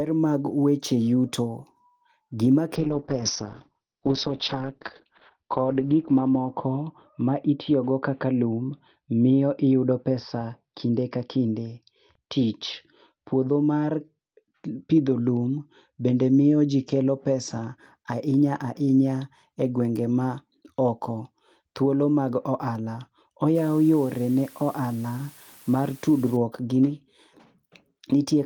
mag weche yuto, gimakelo pesa, uso chak kod gik ma mamoko, ma itiyogo kaka lum miyo iyudo pesa kinde ka kinde. Tich puotho mar pitho lum bende miyo ji kelo pesa ahinya ahinya e gwenge ma oko. Thuolo mag ohala oyawo yore ne ohala mar tudruok gini, nitie